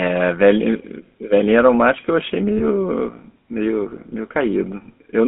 A velhinha, velhinha aromática eu achei meio, meio, meio caído. Eu